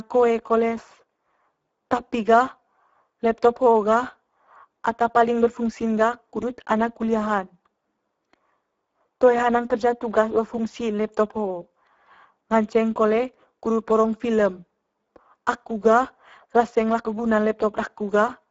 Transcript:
koe kole's. Tapi gah laptop ho'o gah ata paling berfungsi'n gah kudut anak kuliahan. Toe hanang kerja tugas bo fungsi'n laptop ho nganceng kole kudut porong filem. Aku gah laseng laku guna'n laptop daku gah